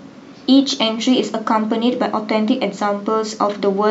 each entry is accompanied by authentic examples of the word